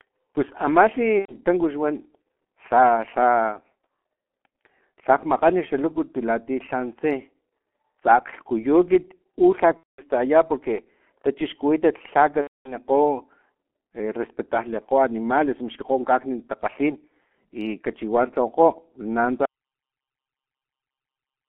pus amalhi tankux wan lha lha lhak makgan xa lukut latiya lhantse tsaklhuyu ekit u lhak listaya porque tachixkuwitat lha katsinikgo respetarlikgo animales miskikgo kakni takgalhin i kachiwa lhawakgo nanuntsa